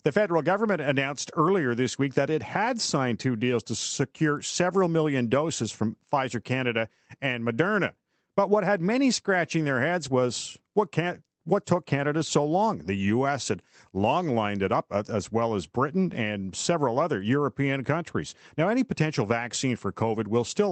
The federal government announced earlier this week that it had signed two deals to secure several million doses from Pfizer Canada and Moderna. But what had many scratching their heads was what can not what took Canada so long? The U.S. had long lined it up, uh, as well as Britain and several other European countries. Now, any potential vaccine for COVID will still